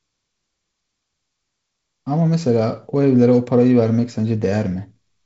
Ama mesela o evlere o parayı vermek sence değer mi?